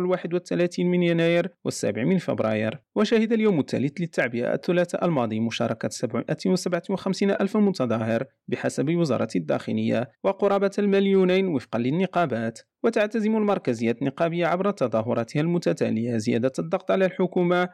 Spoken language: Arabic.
والواحد والثلاثين من يناير والسابع من فبراير وشهد اليوم الثالث للتعبئة الثلاثاء الماضي مشاركة 757 ألف متظاهر بحسب وزارة الداخلية وقرابة المليونين وفقا للنقابات وتعتزم المركزية النقابية عبر تظاهراتها المتتالية زيادة الضغط على الحكومة